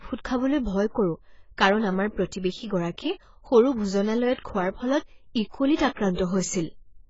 Food খাবলৈ ভয় কৰোঁ কাৰণ আমাৰ প্ৰতিৱেশীগৰাকীয়ে সৰু ভোজনালয়ত খোৱাৰ ফলত ইকোলিত আক্ৰান্ত হৈছিল।